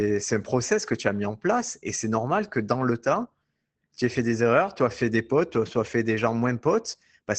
un process que tu as mis en place et c'est normal que dans le temps, tu aies fait des erreurs, tu as fait des potes, tu as fait des gens moins potes parce